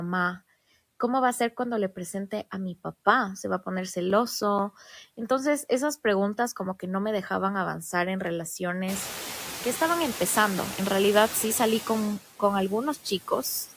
mamá, ¿cómo va a ser cuando le presente a mi papá? ¿Se va a poner celoso? Entonces esas preguntas como que no me dejaban avanzar en relaciones que estaban empezando. En realidad sí salí con, con algunos chicos